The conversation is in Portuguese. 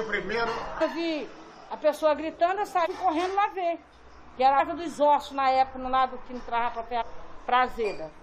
o primeiro eu vi a pessoa gritando, eu saí fui correndo lá ver. Que era a casa dos ossos na época, no lado que entrava para Prazeda.